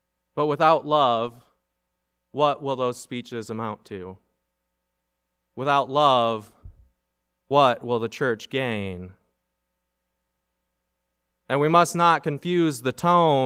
But without love, what will those speeches amount to? Without love, what will the church gain? And we must not confuse the tone